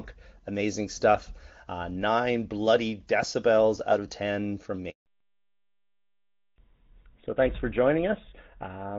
Amazing stuff. Uh, nine bloody decibels out of ten from me. So thanks for joining us. Uh,